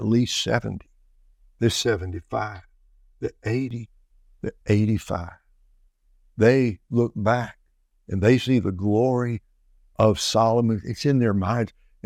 at least 70. They're 75. They're 80. They're 85. They look back and they see the glory of Solomon. It's in their minds.